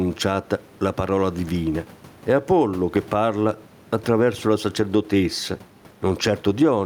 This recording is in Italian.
pronunciata la parola divina, è Apollo che parla attraverso la sacerdotessa, non certo